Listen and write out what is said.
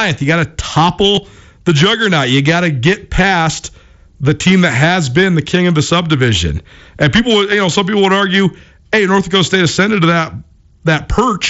You got to topple the juggernaut. You got to get past the team that has been the king of the subdivision. And people would, you know, some people would argue, hey, North Dakota State ascended to that that perch